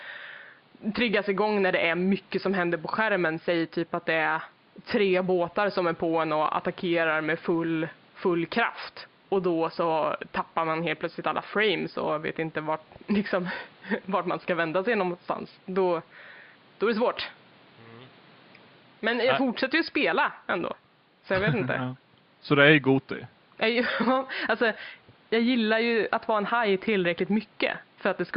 triggas igång när det är mycket som händer på skärmen. Säg typ att det är tre båtar som är på en och attackerar med full full kraft. Och då så tappar man helt plötsligt alla frames och vet inte vart, liksom, vart man ska vända sig någonstans. Då, då är det svårt. Mm. Men jag äh. fortsätter ju spela ändå. Så jag vet inte. så det är ju Goti? alltså, jag gillar ju att vara en haj tillräckligt mycket för att det